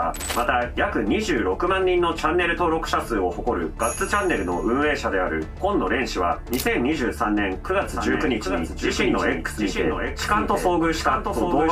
た。また、約26 6万人のチャンネル登録者数を誇るガッツチャンネルの運営者である今野蓮氏は2023年9月19日に自身の X にて痴漢と遭遇したと動画